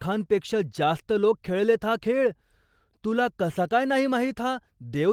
लाखांपेक्षा जास्त लोक खेळलेत हा खेळ. तुला कसा काय नाही माहित हा देव